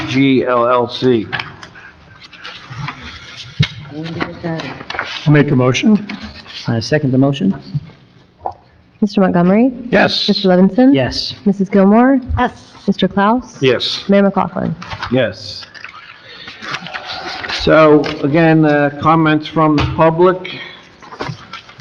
LLC. Make a motion? I second the motion. Mr. Montgomery? Yes. Mr. Levinson? Yes. Mrs. Gilmore? Yes. Mr. Klaus? Yes. Mayor McLaughlin? Yes. So again, uh, comments from the public?